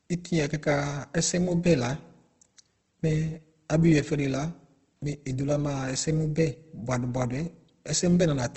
ikiɛ kɛka ɛsɛmʋbɛ la, mɛ abue ɛfʋɛde la mɛ edola maxa ɛsemʋbɛ bʋadʋ bʋadʋɛ ɛsɛnʋbɛ nanata